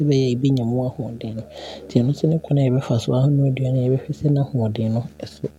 ɛbɛyɛ a yɛbɛnya mu ahoɔden no, nti ɔno ne kwane a yɛbɛfa so aanoa aduane a yɛbɛhwɛ sɛ n'ahoɔden no ɛso